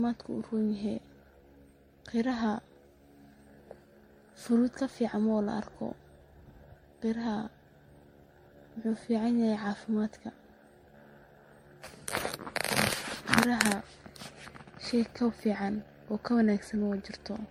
cafimaatka uronihe. Qiraha fruit kafican mawa laarko. Qiraha muxu ficanihay cafimatka. Qiraha sheey kafican oo kawangasan mawajirto.